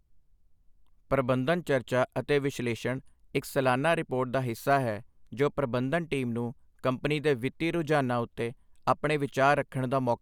ਪ੍ਰਬੰਧਨ ਚਰਚਾ ਅਤੇ ਵਿਸ਼ਲੇਸ਼ਣ ਇੱਕ ਸਲਾਨਾ ਰਿਪੋਰਟ ਦਾ ਹਿੱਸਾ ਹੈ ਜੋ ਪ੍ਰਬੰਧਨ ਟੀਮ ਨੂੰ ਕੰਪਨੀ ਦੇ ਵਿੱਤੀ ਰੁਝਾਨਾਂ ਉੱਤੇ ਆਪਣੇ ਵਿਚਾਰ ਰੱਖਣ ਦਾ ਮੌਕਾ